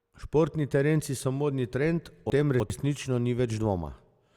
Športni terenci so modni trend, o tem resnično ni več dvoma.